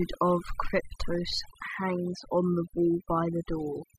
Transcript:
of "Kryptos" hangs on the wall by the door.